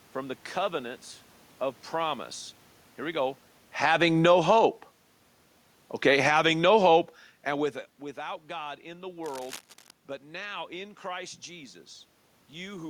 from the covenants of promise. Here we go, having no hope. Okay, having no hope and with, without God in the world, but now in Christ Jesus, you who